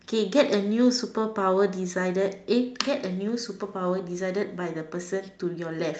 okay get a new superpower decided eh get a new superpower decided by the person to your left